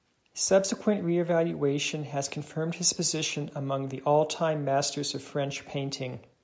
Subsequent reevaluation has confirmed his position among the all-time masters of French painting.